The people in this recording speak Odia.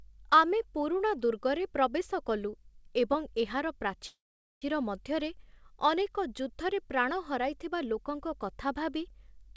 ଆମେ ପୁରୁଣା ଦୁର୍ଗରେ ପ୍ରବେଶ କଲୁ, ଏବଂ ଏହାର ପ୍ରାଚୀର ମଧ୍ୟରେ ଅନେକ ଯୁଦ୍ଧରେ ପ୍ରାଣ ହରାଇଥିବା ଲୋକଙ୍କ କଥା ଭାବି